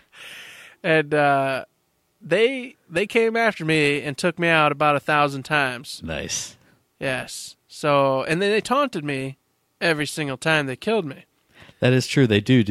and uh, they they came after me and took me out about a thousand times. Nice. Yes. So and then they taunted me every single time they killed me. That is true. They do